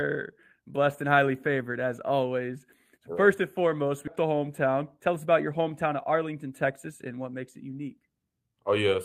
sir. Blessed and highly favored as always. So first and foremost, we rep the hometown. Tell us about your hometown of Arlington, Texas, and what makes it unique. Oh yeah,